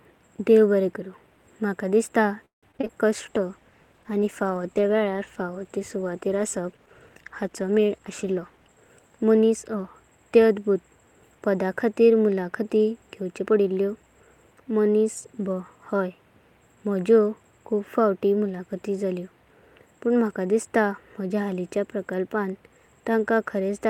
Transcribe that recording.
देवा बरे करु! म्हाका दिसाता ते कष्ट आनी फांव तेया वेळार फांव ते सुवातेरा असापा हांचो मेला आशिल्लो। मणिसा आ ते अद्भुत। पाडा खातीर मुलाखाती घेवाचो पडिलें कशे? मणिसा बा हाय, मझय खूब फावती मुलाखाती झालो। पण म्हाका दिसता म्हज्या हालिन्च्या प्रकल्पाना तांका खरेंच